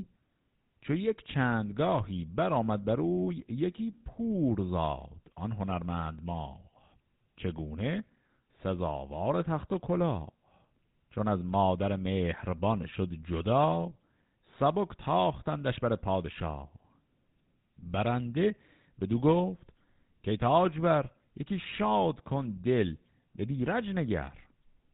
چو یک چندگاهی برآمد بر اوی یکی پور زاد آن هنرمند ماه چگونه سزاوار تخت و کلاه چون از مادر مهربان شد جدا سبک تاختندش بر پادشاه برنده دو گفت که تاج بر یکی شاد کن دل به دیرج نگر